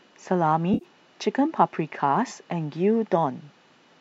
Salami Chicken Paprikas and Gyudon